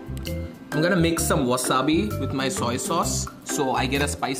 I'm gonna mix some wasabi with my soy sauce so I get a spicy